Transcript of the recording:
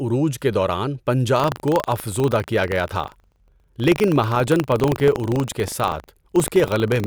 عروج کے دوران پنجاب کو افزودہ کیا گیا تھا، لیکن مہاجن پدوں کے عروج کے ساتھ اس کے غلبہ